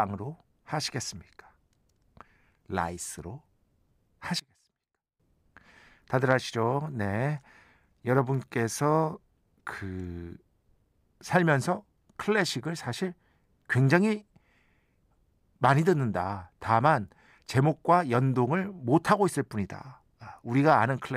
빵으로 하시겠습니까? 라이스로 하시겠습니까? 다들 아시죠? 네. 여러분께서 그 살면서 클래식을 사실 굉장히 많이 듣는다. 다만 제목과 연동을 못하고 있을 뿐이다. 아, 우리가 아는